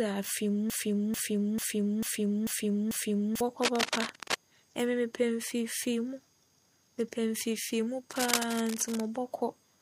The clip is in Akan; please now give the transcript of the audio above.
afe mobͻkͻ papa. Emi mepɛ mfefeemu, mepɛ mfefeemu paa ntsi mobͻkͻ.